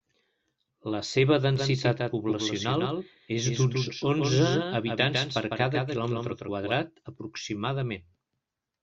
La seva densitat poblacional és d'uns onze habitants per cada quilòmetre quadrat aproximadament.